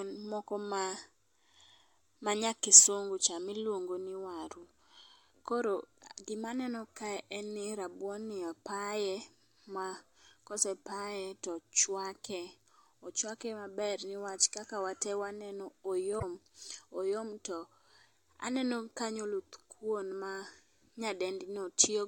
moko ma ma nya kisungu cha miluongo ni waru .Koro gima neno ka en ni rabuon ni opaye ma kosepaye tochwake ochwake maber newach kaka wate waneno, oyom oyom. To aneno kanyo oluth kuon ma nyadendi no tiyo